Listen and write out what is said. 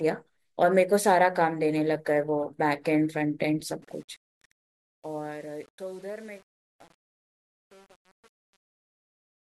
दिया और मेरे को सारा काम देने लग गए वो बैक एंड फ्रंट एंड सब कुछ और अ, तो उधर मैं अ, तो वहाँ पे ना मैं